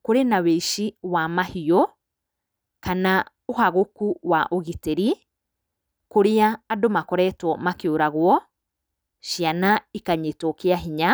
kũrĩ na ũici wa mahiũ, kana ũhagũku wa ũgitĩri kũrĩa andũ makoretwo makĩũragwo, ciana ikanyitwo kĩa hinya,